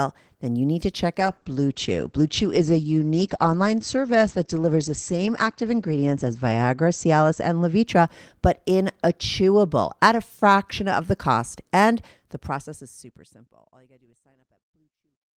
then you need to check out Blue Chew. Blue Chew is a unique online service that delivers the same active ingredients as Viagra, Cialis, and Levitra, but in a chewable at a fraction of the cost. And the process is super simple. All you got to do is sign up at bluechew.com,